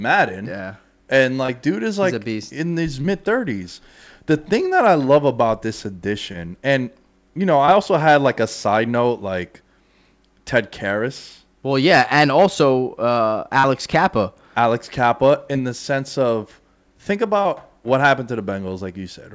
Madden. Yeah and like dude is like in his mid thirties. The thing that I love about this edition, and you know, I also had like a side note like Ted Karras. Well, yeah, and also uh, Alex Cappa. Alex Cappa, in the sense of think about what happened to the Bengals, like you said,